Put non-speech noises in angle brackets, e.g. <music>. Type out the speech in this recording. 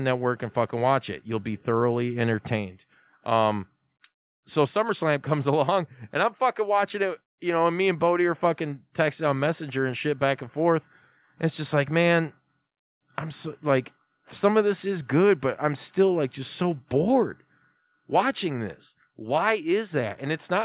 network and fucking watch it. You'll be thoroughly entertained. Um, so SummerSlam <laughs> comes along, and I'm fucking watching it. You know, and me and Bodie are fucking texting on Messenger and shit back and forth. And it's just like, man, I'm so like, some of this is good, but I'm still like just so bored watching this. Why is that? And it's not